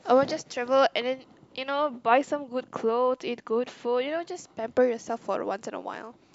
I want just travel and then you know buy some good clothes eat good food you know just pamper yourself for once in a while